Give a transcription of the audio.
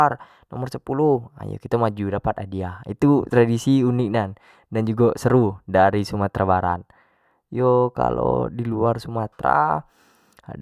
nomor sepuluh yo kito maju dapat hadiah, itu tradisi yang unik nian dan seru itu dari sumatera barat, yo kalo di luar sumatera